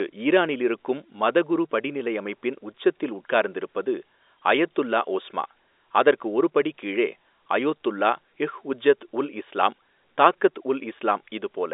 ஈரானில் இருக்கும் மதகுரு படிநிலை அமைப்பின் உச்சத்தில் உட்கார்ந்திருப்பது அயதுல்லா ஓஸ்மா அதற்கு ஒரு படி கீழே, அயோத்துல்லா ஹ்உஜ்ஜத் உல் இஸ்லாம், தாக்கத் உல் இஸ்லாம் இது போல.